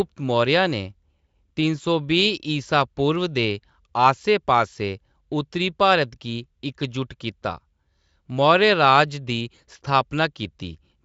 मौर्य ने त्रै सौ बीह् ईसा पूर्व दे आस्सै-पास्सै उत्तरी भारत गी इकजुट कीता, मौर्य राज दी स्थापना कीती,